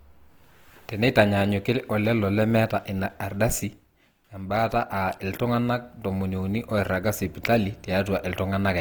teneitanyanyuki olelo lemeeta ina ardasi embaata aa iltung'anak tomoniuni oiraga sipitali tiatua iltung'anak